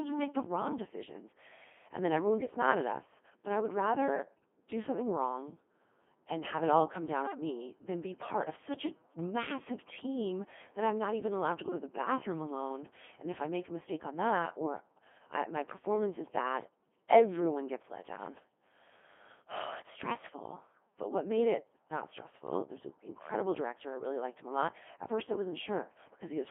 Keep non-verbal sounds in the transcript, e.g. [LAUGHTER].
we make the wrong decisions, and then everyone gets mad at us. But I would rather do something wrong and have it all come down on me than be part of such a massive team that I'm not even allowed to go to the bathroom alone. And if I make a mistake on that, or I, my performance is bad, everyone gets let down. [SIGHS] it's stressful. But what made it not stressful, there's an incredible director. I really liked him a lot. At first, I wasn't sure because he is